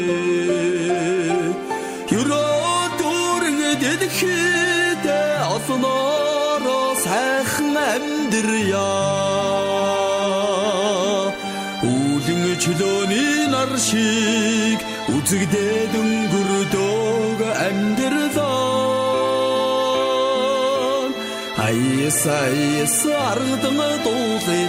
ирэхдээ олноороо сайхан амьдрья үүлэн чөлөөний нар шиг үзэгдээд өнгөрдөг амьдралаа Айсай сардан дуулы